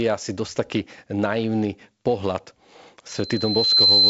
asi dosť taký naivný pohľad. Svetý Dom Bosko